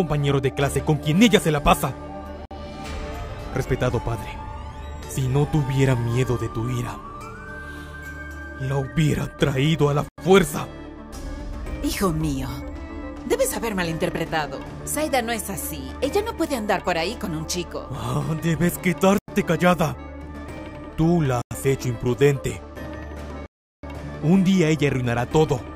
compañero de clase con quien ella se la pasa. Respetado padre, si no tuviera miedo de tu ira, la hubiera traído a la fuerza. Hijo mío, debes haber malinterpretado. Saida no es así. Ella no puede andar por ahí con un chico. Ah, debes quedarte callada. Tú la has hecho imprudente. Un día ella arruinará todo.